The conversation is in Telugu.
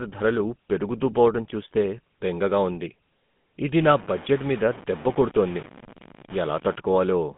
ధరలు పెరుగుతూ పోవడటం చూస్తే బెంగగా ఉంది. ఇది నా బడ్జెట్ మీద దెబ్బ కొడుతోంది, ఎలా తట్టుకోవాలో